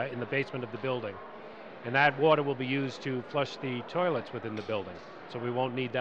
in the basement of the building. And that water will be used to flush the toilets within the building, so we won't need that